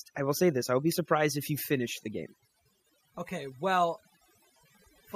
I will say this. I will be surprised if you finish the game. Okay, well,